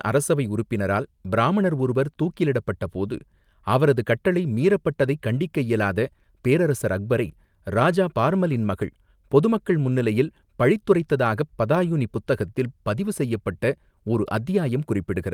அரசவை உறுப்பினரால் பிராமணர் ஒருவர் தூக்கிலிடப்பட்டபோது, அவரது கட்டளை மீறப்பட்டதைக் கண்டிக்க இயலாத பேரரசர் அக்பரை ராஜா பார்மலின் மகள் பொதுமக்கள் முன்னிலையில் பழித்துரைத்ததாகப் பதாயுனி புத்தகத்தில் பதிவு செய்யப்பட்ட ஒரு அத்தியாயம் குறிப்பிடுகிறது.